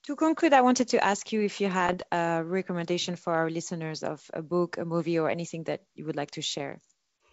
To conclude, I wanted to ask you if you had a recommendation for our listeners of a book, a movie, or anything that you would like to share.